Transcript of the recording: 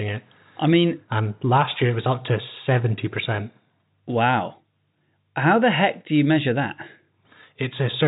it. I mean, and last year it was up to 70%. Wow. How the heck do you measure that? It's a